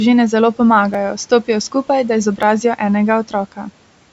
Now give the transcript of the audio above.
družine zelo pomagajo, stopijo skupaj, da izobrazijo enega otroka.